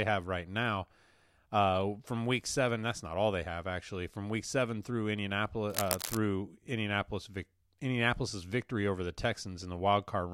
have right now. Uh, from week seven, that's not all they have actually. From week seven through Indianapolis, uh, through Indianapolis, Vic- Indianapolis's victory over the Texans in the wild card